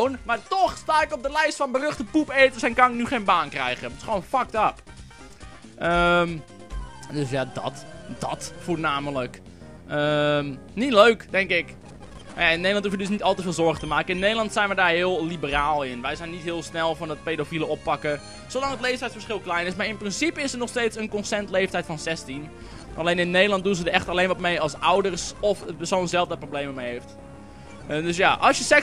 Maar toch sta ik op de lijst van beruchte poepeters en kan ik nu geen baan krijgen. Het is gewoon fucked up. Um, dus ja, dat. Dat voornamelijk. Um, niet leuk, denk ik. in Nederland hoef je dus niet al te veel zorgen te maken. In Nederland zijn we daar heel liberaal in. Wij zijn niet heel snel van het pedofiele oppakken. Zolang het leeftijdsverschil klein is. Maar in principe is er nog steeds een consent leeftijd van 16. Alleen in Nederland doen ze er echt alleen wat mee als ouders of de persoon zelf daar problemen mee heeft. Eh, dus ja, als je seks